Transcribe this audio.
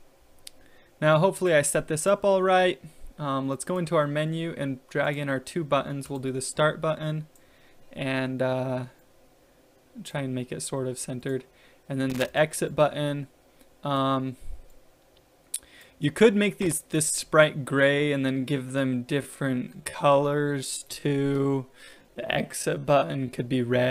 Now hopefully I set this up all right. Um, let's go into our menu and drag in our two buttons. We'll do the start button and uh, try and make it sort of centered. And then the exit button. Um, you could make these this sprite gray and then give them different colors too. The exit button could be red